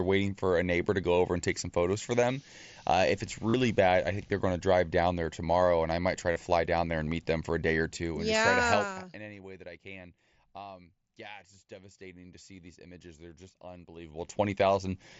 waiting for a neighbor to go over and take some photos for them. Uh, if it's really bad, I think they're going to drive down there tomorrow, and I might try to fly down there and meet them for a day or two and yeah. just try to help in any way that I can. Um, yeah, it's just devastating to see these images. They're just unbelievable. 20,000